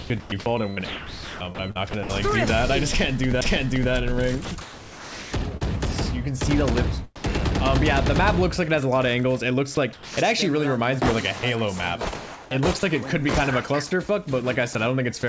could default and win every single round. But I'm not gonna like do that. I just can't do that in ring. You can see the lips um, yeah, the map looks like it has a lot of angles. It looks like, it actually really reminds me of like a Halo map. It looks like it could be kind of a clusterfuck, but like I said, I don't think it's fair